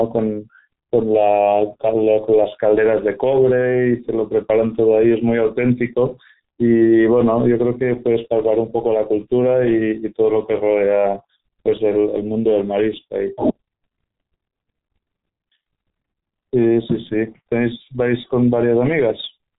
Con, con, la, con, las calderas de cobre y te lo preparan todo ahí, es muy auténtico. Y bueno, yo creo que puedes palpar un poco la cultura y, y todo lo que rodea pues el, el, mundo del marisco ahí. Sí, sí, sí. ¿Tenéis, ¿Vais con varias amigas?